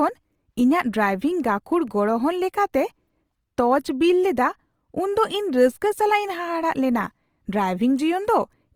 ᱤᱧᱟᱹᱜ ᱰᱨᱟᱭᱵᱷᱤᱝ ᱜᱟᱹᱠᱷᱩᱲ ᱜᱚᱲᱦᱚᱱ ᱞᱮᱠᱟᱛᱮ ᱛᱚᱡᱼᱵᱤᱞ ᱞᱮᱫᱟ ᱩᱱ ᱫᱚ ᱤᱧ ᱨᱟᱹᱥᱠᱟᱹ ᱥᱟᱞᱟᱜ ᱤᱧ ᱦᱟᱦᱟᱲᱟᱜ ᱞᱮᱱᱟ ᱾ ᱰᱨᱟᱭᱵᱷᱤᱝ ᱡᱤᱭᱚᱱ ᱫᱚ